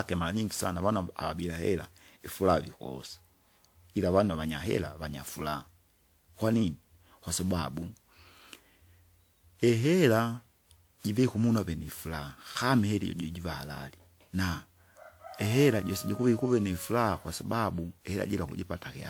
maranyingi sana avana vu abila hera, ifura vikosa, ila avana vanyahea, vanyafuraha, kwanini? kwasababu, ihera! jivika umunu ave nifuraha, kama ihera ijo jiva harali, na, ihera jose jikuvika uve nifuraha kwasababu, ihera jira kujipata